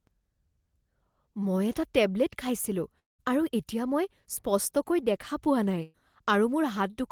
মই এটা টেবলেট খাইছিলোঁ আৰু এতিয়া মই স্পষ্টকৈ দেখা পোৱা নাই আৰু মোৰ হাত